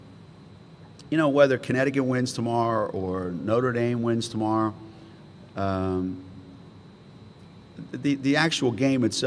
you know, whether Connecticut wins tomorrow or Notre Dame wins tomorrow, um, the, the actual game